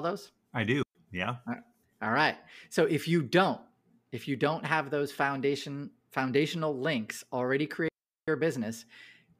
those? I do. Yeah. All right. all right. So, if you don't, if you don't have those foundation foundational links already created your business,